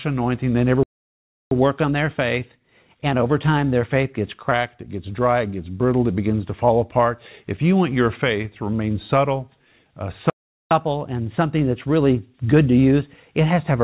anointing. They never work on their faith. And over time, their faith gets cracked, it gets dry, it gets brittle, it begins to fall apart. If you want your faith to remain subtle, uh, supple and something that's really good to use, it has to have